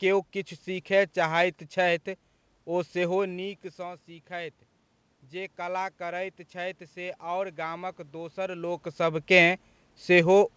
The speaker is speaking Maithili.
केओ किछु सीखय चाहैत छथि, ओ सेहो नीक सँ सिखथि, जे कला करैत छथि से आओर गामक दोसर लोकसभकेँ सेहो